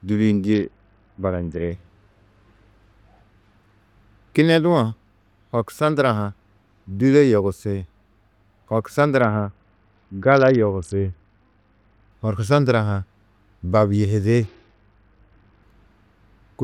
dûliyindie barandiri. Kinedu-ã horkusa ndurã ha dûle yogusi, horkusa ndurã gala yogusi, horkusa ndurã ha babyihidi,